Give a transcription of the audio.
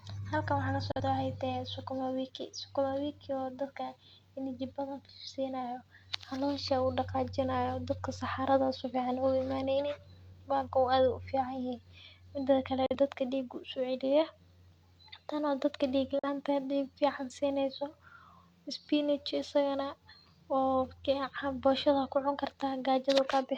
Halkan waxaa kasocda waxee tahay sukuma wiki ,sukuma wiki oo dadka energy badan sinayo calosha u daqajinayo dadka saxarada si fican oga imaneynin bahalkan said ayu ogu fican yahay midedha kale dadka diga ayu uso celiya kana dadka dig laanta eh diga uso celineso spinach isagana marka boshaada aya ku cuni karta gajada ayu ka